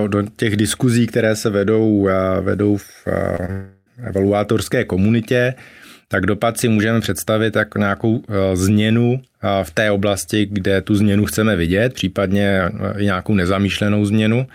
do těch diskuzí, které se vedou, vedou v evaluátorské komunitě, tak dopad si můžeme představit jako nějakou změnu v té oblasti, kde tu změnu chceme vidět, případně nějakou nezamýšlenou změnu.